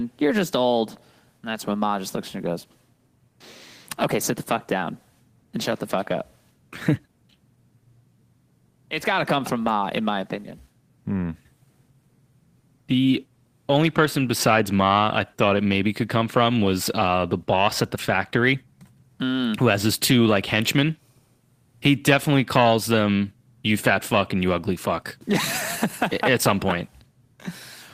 You're just old." And that's when Ma just looks at her and goes, "Okay, sit the fuck down and shut the fuck up." it's got to come from Ma, in my opinion. Hmm. The only person besides Ma I thought it maybe could come from was uh, the boss at the factory, mm. who has his two like henchmen. He definitely calls them you fat fuck and you ugly fuck at some point